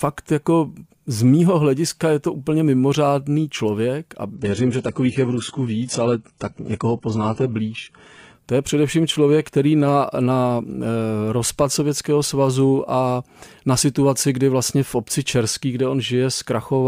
fakt jako z mýho hlediska je to úplně mimořádný člověk a věřím, že takových je v Rusku víc, ale tak někoho poznáte blíž. To je především člověk, který na, na eh, rozpad Sovětského svazu a na situaci, kdy vlastně v obci Čerský, kde on žije, zkrachoval